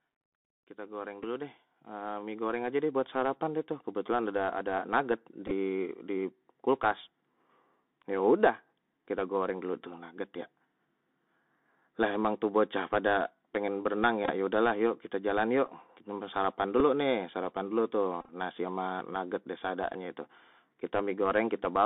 kita goreng dulu deh mie goreng aja deh buat sarapan deh tu kebetulan ada ada nugget di di kulkas ya udah kita goreng dulu tuh nugget ya. Lah emang tuh bocah pada pengen berenang ya ya udahlah yuk kita jalan yuk nunggu sarapan dulu nih sarapan dulu tuh nasi ama nugget deh seadanye tuh kita mie goreng kita bawa